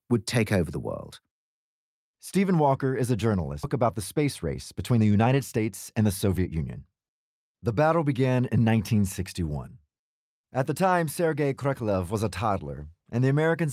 would take over the world. Stephen Walker is a journalist book about the space race between the United States and the Soviet Union. The battle began in 1961. At the time, Sergei Krikalev was a toddler, and the Americans